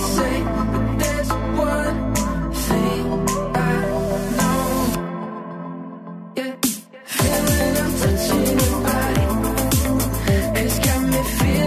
I'm Touching